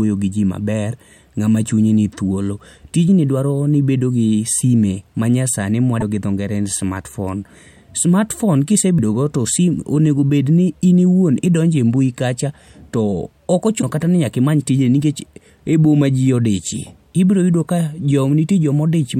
wuoyo gi ji maber. Ng'ama chunye ni thuolo. Tiji dwaro ni ibedo gi sime ma nyasani mwaadendo gi dho ngere ni smartphone. Smartphone kisebedogo to onego bedni in iwuon idonjo e mbui kacha to okochuno kata ni nyaka imany tichni nkech e boma ji odichie. Ibiro yudo ka jo, nitie joma odich